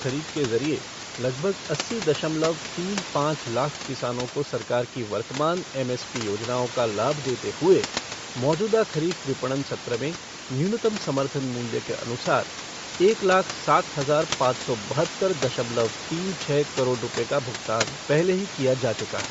खरीद के ज़रिये लगभग अस्सी दशमलव तीन पाँच लाख किसानों को सरकार की वर्तमान एमएसपी योजनाओं का लाभ देते हुए मौजूदा खरीफ विपणन सत्र में न्यूनतम समर्थन मूल्य के अनुसार एक लाख सात हजार पाँच सौ बहत्तर दशमलव तीन छः करोड़ रुपये का भुगतान पहले ही किया जा चुका